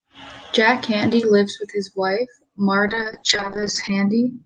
Jack Handey lives with his wife, Marta Chavez Handey,